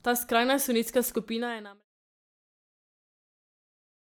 Ta skrajna sunitska skupina je namreč najbogatejša teroristična organizacija.